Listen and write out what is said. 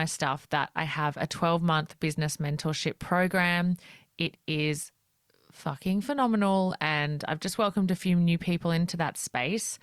stuff, that I have a 12 month business mentorship program. It is fucking phenomenal, and I've just welcomed a few new people into that space.